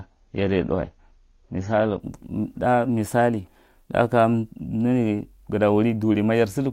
yadi thá wai thá me sali duri ma jar sidi